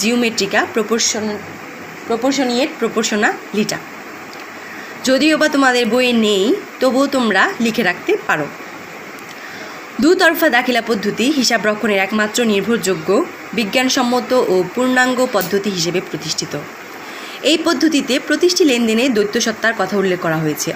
জিওমেট্রিকা proportion প্রপোর্শনিয়েট প্রপোর্শনা লিটা যদিও বা তোমাদের বইয়ে নেই তবুও তোমরা লিখে রাখতে পারো দুতরফা দাখিলা পদ্ধতি হিসাব রক্ষণের একমাত্র নির্ভরযোগ্য বিজ্ঞানসম্মত ও পূর্ণাঙ্গ পদ্ধতি হিসেবে প্রতিষ্ঠিত এই পদ্ধতিতে প্রতিটি লেনদেনে দ্বৈত সত্তার কথা উল্লেখ করা হয়েছে